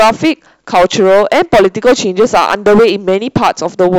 cultural and political changes are underway in many parts of the